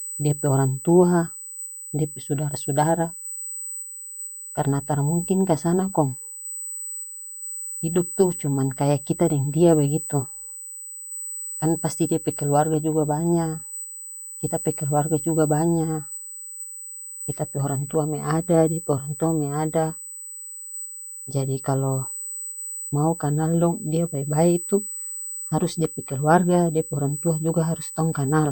dia pe orang tua dia pe sudara sudara karena tara mungkin kasana kong hidup tu cuman kaya kita deng dia bagitu kan pasti dia pe keluarga juga banya kita pe keluarga juga banya kita pe orang tua me ada dia pe orang tua me ada jadi kalo mau kanal dong dia pe bae itu harus dia pe keluarga dia pe orang tua juga harus tong kanal.